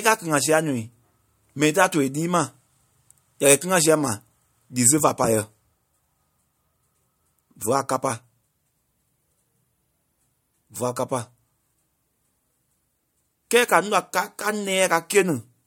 íkaa a kili ŋa sîa nuui mɛi tí a too í líi ḿa ya kɛ̀ í kíli ŋá siai ma lii sêe fa pá yɛ̂. Vé a kâpa, vé a kâpa. Kɛ́ ka núu da ká- ká nɛ̃ɛ a ká kîe ni